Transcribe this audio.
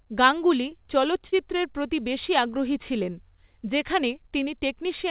গাঙ্গুলি, চলচ্চিত্রের প্রতি বেশি আগ্রহী ছিলেন, যেখানে তিনি টেকনিশিয়ান